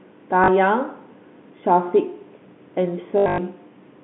Dayang Syafiqah and Syed